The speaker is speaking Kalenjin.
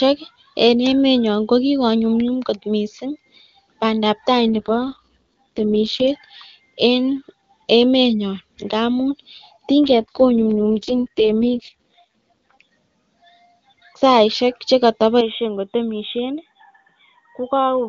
eng emet nyoo ko kikonyumnyum bandai tai neboo temishet eng emet nyoo amuu inyumnyumnjin tinget saishek cheboo